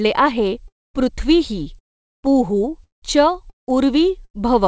आहे पृथ्वीः पूः च उर्वी भव।